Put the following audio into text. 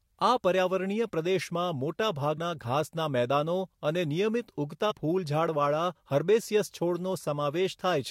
આ પર્યાવરણીય પ્રદેશમાં મોટા ભાગના ઘાસના મેદાનો અને નિયમિત ઊગતા ફૂલ ઝાડવાળા હર્બેસિયસ છોડનો સમાવેશ થાય